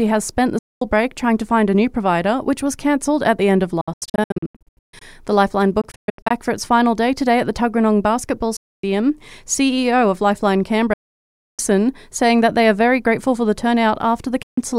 has spent the break trying to find a new provider, which was cancelled at the end of last term. The Lifeline Book Fair is back for its final day today at the Tuggeranong Basketball Stadium. CEO of Lifeline Canberra, Leeson, saying that they are very grateful for the turnout after the cancellation